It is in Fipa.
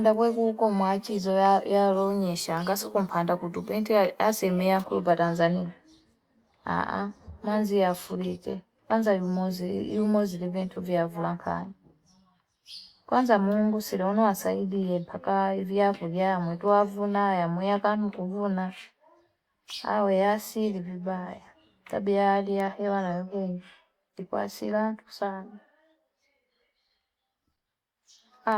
kwe kuuko mwachi izo ya roo nyeshanga, sukumpanda kutupenda ya seme ya kuru ba danzani. Haaa, manzi ya fulike. Kwanza yu mozi, yu mozi liwentu vya vulankani. Kwanza mungu silionu wa saidi ye, paka yu vya kufiya ya mwetu wa vuna, ya mwia ganu kufuna. Haa, wea sili vibaya. Tabi ya hadi ya hewa na vune. Kwa sila ntu sana.